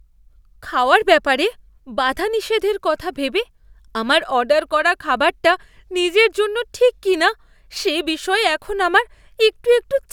খাওয়ার ব্যাপারে বাধানিষেধের কথা ভেবে আমার অর্ডার করা খাবারটা নিজের জন্য ঠিক কিনা সে বিষয়ে এখন আমার একটু একটু